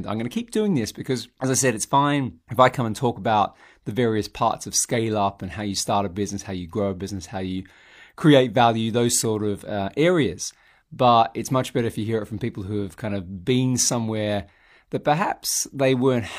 i'm going to keep doing this because as i said it's fine if i come and talk about the various parts of scale up and how you start a business how you grow a business how you create value those sort of uh, areas but it's much better if you hear it from people who have kind of been somewhere that perhaps they weren't